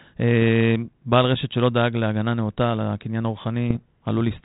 אה, בעל רשת שלא דאג להגנה נאותה על הקניין הרוחני עלול להסתבך